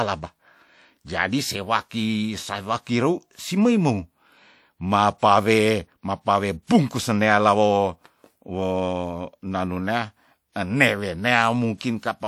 laba jadi se waki saiwa kiro simeimou mapawe mapawe bungkusen nealawo wo nano nea enewe nea mungkin kapa